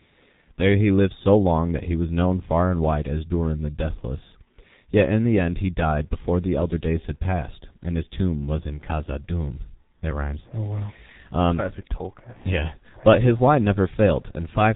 There he lived so long that he was known far and wide as Durin the Deathless. Yet in the end he died before the elder days had passed, and his tomb was in Khazad-dûm. It rhymes. Oh wow. Um, Classic Tolkien. Yeah. But his line never failed, and five